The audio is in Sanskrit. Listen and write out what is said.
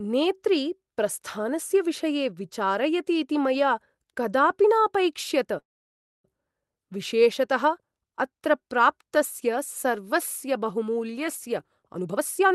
नेत्री प्रस्थानस्य विषये विचारयतीति मया कदापि न अपैक्ष्यत, विशेषतः अत्र प्राप्तस्य सर्वस्य बहुमूल्यस्य अनुभवस्य